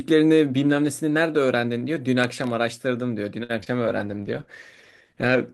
füziklerini bilmem nesini nerede öğrendin diyor. Dün akşam araştırdım diyor. Dün akşam öğrendim diyor. Ya